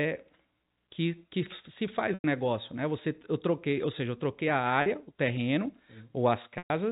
que, que se faz negócio, né? Você, eu troquei, ou seja, eu troquei a área, o terreno Sim. ou as casas